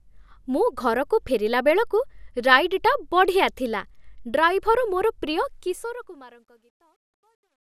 ମୁଁ ଘରକୁ ଫେରିଲା ବେଳକୁ ରାଇଡ୍‌ଟା ବଢ଼ିଆ ଥିଲା । ଡ୍ରାଇଭର ମୋର ପ୍ରିୟ କିଶୋର କୁମାରଙ୍କ ଗୀତ ବଜଉଥିଲା